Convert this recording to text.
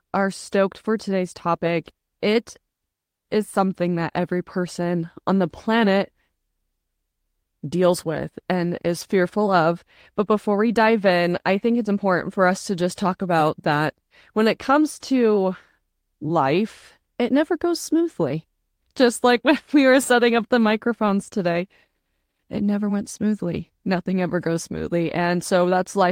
are stoked for today's topic. It is something that every person on the planet deals with and is fearful of. But before we dive in, I think it's important for us to just talk about that when it comes to life, it never goes smoothly. Just like when we were setting up the microphones today, it never went smoothly. Nothing ever goes smoothly. And so that's life,